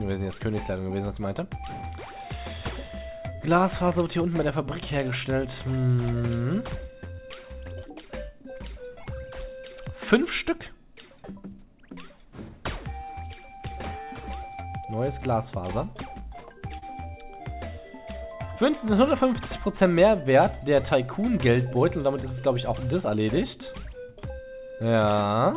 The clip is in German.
gewesen, ist Königsleitung gewesen, was ich meinte. Glasfaser wird hier unten bei der Fabrik hergestellt. Hm. Fünf Stück. Neues Glasfaser. 150% mehr wert der Tycoon-Geldbeutel. Und damit ist es, glaube ich, auch das erledigt. Ja.